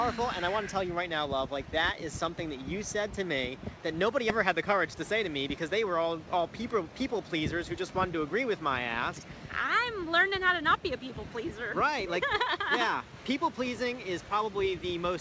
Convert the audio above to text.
powerful, and I want to tell you right now, love, like that is something that you said to me that nobody ever had the courage to say to me because they were all all people people pleasers who just wanted to agree with my ass. I'm learning how to not be a people pleaser. Right, like, yeah. People pleasing is probably the most